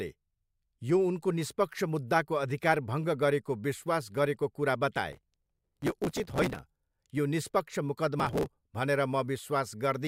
यो उनको निष्पक्ष मुद्दाको अधिकार भङ्ग गरेको विश्वास गरेको कुरा बताए, 'यो उचित होइन। यो निष्पक्ष मुकदमा हो भनेर म विश्वास गर्दिनँ।'